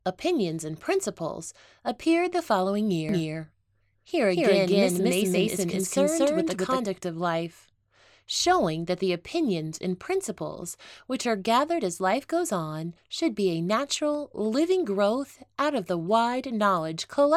Opinions and Principles appeared the following year. Here again, Miss Mason is concerned with the conduct of life showing that the opinions and principles which are gathered as life goes on should be a natural, living growth out of the wide knowledge